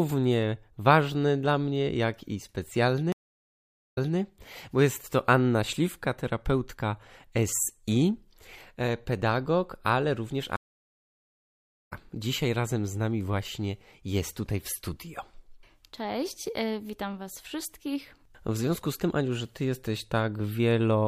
równie ważny dla mnie, jak i specjalny, bo jest to Anna Śliwka, terapeutka SI, e, pedagog, ale również Dzisiaj razem z nami właśnie jest tutaj w studio. Cześć, e, witam Was wszystkich. W związku z tym, Aniu, że ty jesteś tak